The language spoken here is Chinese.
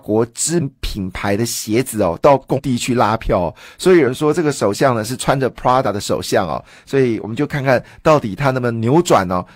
国知名品牌的鞋子哦，到工地去拉票，所以有人说这个首相呢是穿着 Prada 的首相哦，所以我们就看看到底他那么扭转哦，